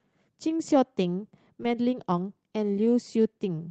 Chng Seok Tin Mylene Ong and Lu Suitin